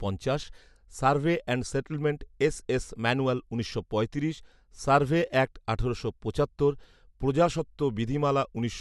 পঞ্চাশ, survey and settlement SS manual উনিশশো পঁয়ত্রিশ, সার্ভে অ্যাক্ট আঠারোশো পঁচাত্তর, প্রজাস্বত্ব বিধিমালা উনিশশো